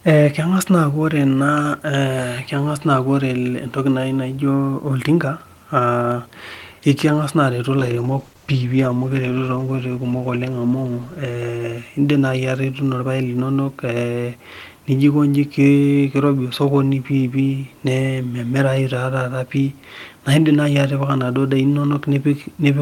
Ee kengas aaku ore entoki naijo oltinga kemgasa arwtu lairemok amu kwretu tonkoitoi kumok amu indim nai atuuno irpaek linono nijo aikonji kirobi osokoni nememirai nai meaku indim nai atimira enaduo daa ino nipik